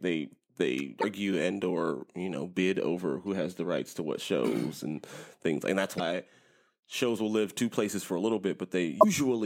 they, they argue and or, you know, bid over who has the rights to what shows and things. And that's why shows will live two places for a little bit, but they usually